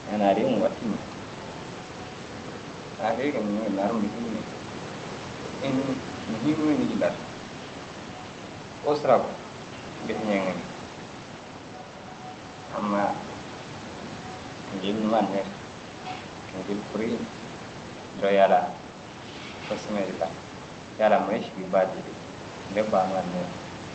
ñaana arii muugaa te muhim. Arii ginna inda ru muhim ni, înni? Muhimuu înni jillar? Usra gisu ñenigi ni amma kiñil numa hinne ru kiñil kuri duro yala fusumeere dagum. Yalaa mire šîgi bal didii neere banumaa hinne ru.